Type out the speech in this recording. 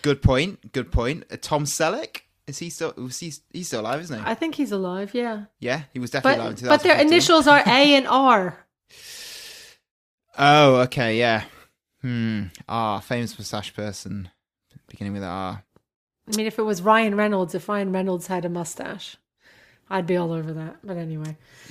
Good point. Good point. Uh, Tom Selleck. Is he still? Was he, he's still alive, isn't he? I think he's alive. Yeah. Yeah, he was definitely alive. But, in but their initials are A and R. Oh, okay, yeah. Hmm. Ah, famous moustache person, beginning with R. I mean, if it was Ryan Reynolds, if Ryan Reynolds had a mustache, I'd be all over that. But anyway.